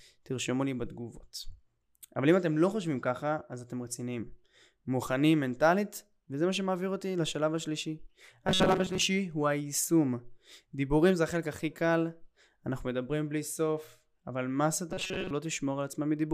תרשמו לי בתגובות. אבל אם אתם לא חושבים ככה, אז אתם רציניים. מוכנים מנטלית, וזה מה שמעביר אותי לשלב השלישי. השלב השלישי הוא היישום. דיבורים זה החלק הכי קל, אנחנו מדברים בלי סוף, אבל מסת השריר לא תשמור על עצמה מדיבורים.